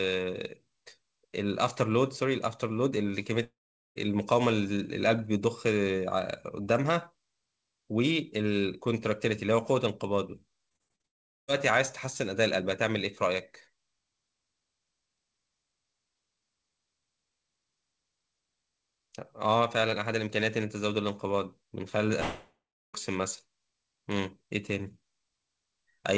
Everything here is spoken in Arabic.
آه، الافتر لود سوري الافتر لود اللي كمية المقاومة اللي القلب بيضخ آه، قدامها والكونتراكتيليتي اللي هو قوة انقباضه دلوقتي عايز تحسن اداء القلب هتعمل ايه في رأيك اه فعلا احد الامكانيات ان انت تزود الانقباض من خلال الدايجوكسين مثلا امم ايه تاني